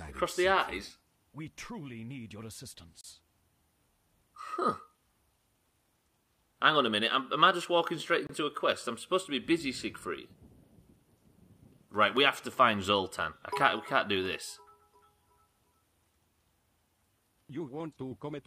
Across the eyes. We truly need your assistance. Huh. Hang on a minute. am I just walking straight into a quest? I'm supposed to be busy, Siegfried. Right, we have to find Zoltan. I can't. We can't do this. You want to come